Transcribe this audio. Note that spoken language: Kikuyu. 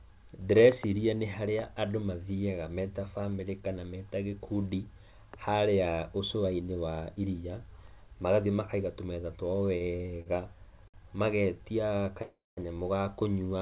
Ndĩreciria nĩ harĩa andũ mathiyaga me ta bamĩrĩ kana me ta gĩkundi, harĩa ũcũwainĩ wa iriya. Magathiĩ makaiga tũmetha twao wega, magetia kanyamũ ga kũnyua